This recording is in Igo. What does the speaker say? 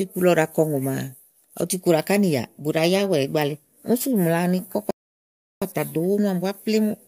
iku lɔ ɖàa kɔùŋò maa ɔwɔ tu iku ɖàa kɔ ánìyà bù ɖàa yáwɛ̀ ígba le úni sú ùmla ni kɔ kpàtà kpàtà ɖò uwónu ánibúá plémú